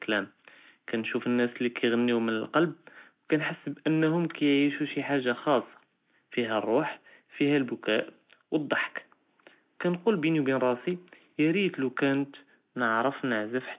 בלקלאם כנשוף לנאס לי כּיכּענ׳ניו מן לכּלב כּנחס בענהום כּיכּיעשו שי חאג׳ה ח׳אסה פיהא לרוח פיהא לבכּא ו לְצְּדְחכּ כּנכול ביני ו בין ראסי יא לית לו כאנת נענְרף נענְזף